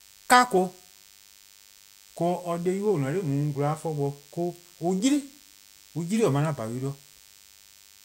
'kako' me-: or 'dei' :boi' :on :ne-a 'de gwlor-a 'for bo on 'yli, on 'yli-dih :bhaon: yu 'de-dih.